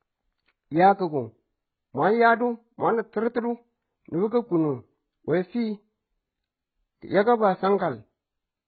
yaki̱ku mwa yadu mwa nin turtudu nubu ka kundu we fi yaka ba sankal